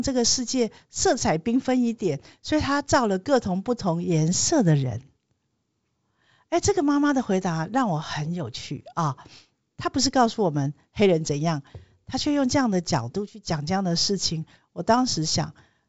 这个世界色彩缤纷一点，所以他造了各同不同颜色的人。”哎，这个妈妈的回答让我很有趣啊！她不是告诉我们黑人怎样，她却用这样的角度去讲这样的事情。我当时想，